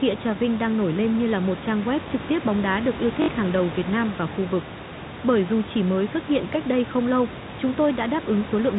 Khịa Trà Vinh đang nổi lên như là một trang web trực tiếp bóng đá được yêu thích hàng đầu Việt Nam và khu vực. Bởi dù chỉ mới xuất hiện cách đây không lâu, chúng tôi đã đáp ứng số lượng